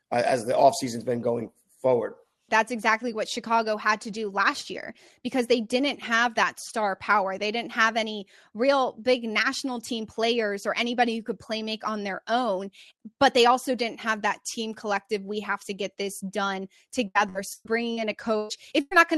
uh, as the offseason's been going forward. That's exactly what Chicago had to do last year because they didn't have that star power. They didn't have any real big national team players or anybody who could play make on their own, but they also didn't have that team collective. We have to get this done together. So bringing in a coach, if you're not going